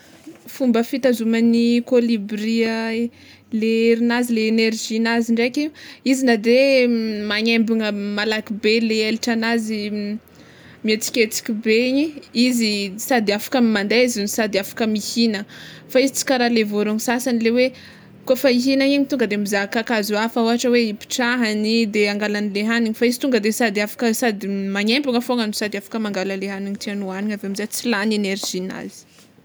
Fomba fitazoman'ny kolibria le herinazy le enerzinazy ndraiky izy na de magnembana malaky be le elatranazy mietsiketsiky be igny izy sady afaka mande izy sady afaka mihigna fa izy tsy kara le vorogno sasany, le hoe kôfa ihignana igny tonga de mizaha kakazo hafa ôhatra hoe hipetrahany de hangalany de hagniny fa izy tonga de sady afaka sady magnembana fôgnany sady afaka mangala le hagnina tiany hoagnina aveo amizay tsy lany enerzinazy.